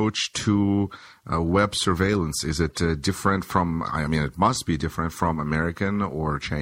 to uh, web surveillance? Is it uh, different from, I mean, it must be different from American or